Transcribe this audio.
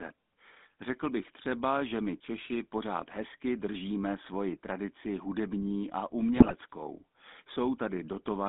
Řekl bych třeba, že my Češi pořád hezky držíme svoji tradici hudební a uměleckou. Jsou tady dotované